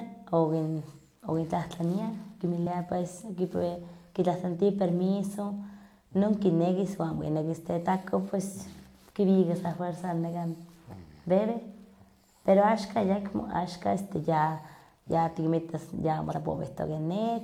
okin okintlahtlaniah, kinmilia pues ipa keh kitlahtlanitiweh permiso, inon kinekis o amo kinekis tetakoh pues kiwikas afuerza nekan wewe, pero axkan ayakmo axkan ya yatikinmitas yamotlapowihtokeh ne,